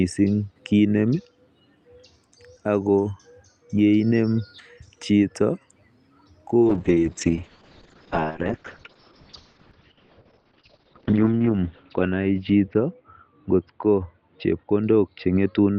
mising kide ago ye inem chito kobeti arek. Nyumnyum konai chito kotko chekondok che ng'etundo